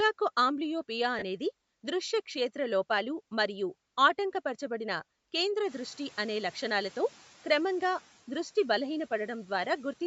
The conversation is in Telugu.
పొగాకు ఆంబ్లియోపియా అనేది దృశ్య క్షేత్ర లోపాలు మరియు ఆటంక పరచబడిన కేంద్ర దృష్టి అనే లక్షణాలతో క్రమంగా దృష్టి బలహీనపడటం ద్వారా